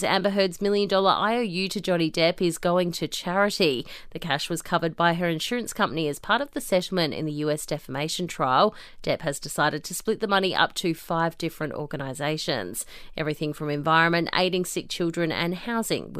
Amber Heard's million dollar IOU to Johnny Depp is going to charity. The cash was covered by her insurance company as part of the settlement in the US defamation trial. Depp has decided to split the money up to five different organisations. Everything from environment, aiding sick children, and housing